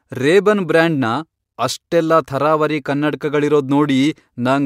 Ray-Ban ಬ್ರ್ಯಾಂಡ್ನ ಅಷ್ಟೆಲ್ಲ ಥರಾವರಿ ಕನ್ನಡ್ಕಗಳಿರೋದ್ ನೋಡಿ ನಂಗ್